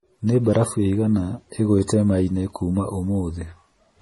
Nĩ mbarabu ĩigana ĩgũĩte Maine kuuma ũmũthĩ